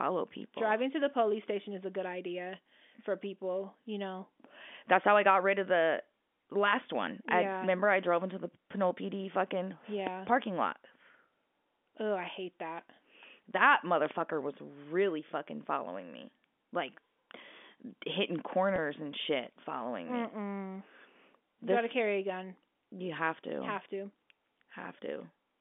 follow people. Driving to the police station is a good idea for people, you know. That's how I got rid of the last one. Yeah. I remember I drove into the Pinole PD fucking yeah. parking lot. Oh, I hate that. That motherfucker was really fucking following me. Like hitting corners and shit following me. This, you gotta carry a gun. You have to. Have to. Have to.